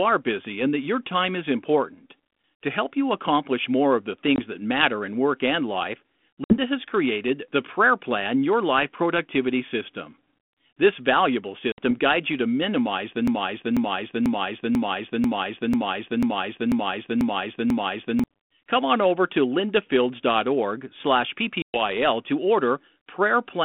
are busy and that your time is important. To help you accomplish more of the things that matter in work and life, Linda has created the Prayer Plan Your Life Productivity System. This valuable system guides you to minimize the Come on over to lindafields.org/ppyl to order Prayer